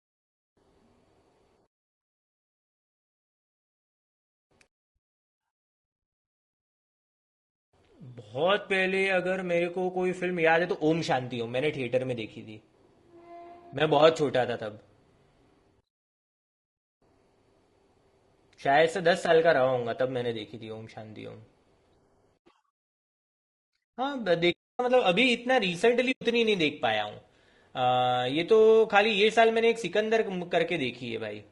बहुत पहले अगर मेरे को कोई फिल्म याद है तो ओम शांति ओम मैंने थिएटर में देखी थी मैं बहुत छोटा था तब शायद से दस साल का रहा होऊंगा तब मैंने देखी थी ओम शांति ओम हाँ ब- देखता मतलब अभी इतना रिसेंटली उतनी नहीं देख पाया हूँ आ, ये तो खाली ये साल मैंने एक सिकंदर कम- करके देखी है भाई